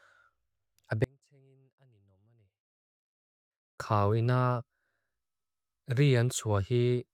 A beng Kaowina riansuahi